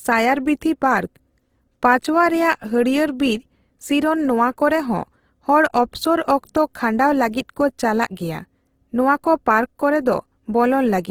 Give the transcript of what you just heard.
ᱥᱟᱭᱟᱨᱵᱤᱛᱷᱤ park, ᱯᱟᱪᱣᱟ ᱨᱮᱭᱟᱜ ᱦᱟᱹᱲᱭᱟᱹᱨ ᱵᱤᱨ ᱥᱤᱨᱚᱱ ᱱᱚᱣᱟᱠᱚᱨᱮ ᱦᱚᱸ ᱦᱚᱲ ᱚᱵᱚᱥᱚᱨ ᱚᱠᱛᱚ ᱠᱷᱟᱱᱰᱟᱣ ᱞᱟᱹᱜᱤᱫ ᱠᱚ ᱪᱟᱞᱟᱜ ᱜᱮᱭᱟ ᱱᱚᱣᱟ ᱠᱚ ᱯᱟᱨᱠ ᱠᱚᱨᱮ ᱫᱚ ᱵᱚᱞᱚᱱ ᱞᱟᱹᱜᱤᱫ